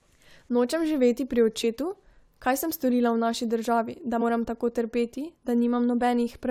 Nočem živeti pri očetu, kaj sem storila v naši državi, da moram tako trpeti, da nimam nobenih